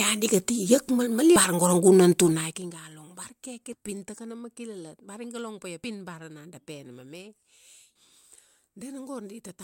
ia di ga ti iak malmal ia. Bar go ra gunantunaik iga long bar ke kir pin ta kana makilalat. Bar iga long paia pin bar ana adepen mame? dargo di tata